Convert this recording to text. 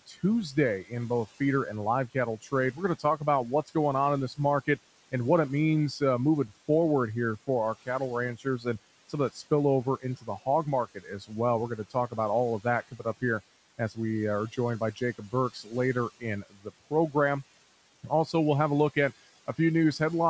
Tuesday, in both feeder and live cattle trade, we're going to talk about what's going on in this market and what it means uh, moving forward here for our cattle ranchers and some of that spillover into the hog market as well. We're going to talk about all of that coming up here as we are joined by Jacob Burks later in the program. Also, we'll have a look at a few news